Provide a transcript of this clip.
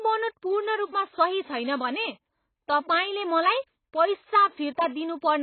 बनोट पूर्ण रूपमा सही छैन भने, तपाईँले मलाई पैसा फिर्ता दिनुपर्नेछ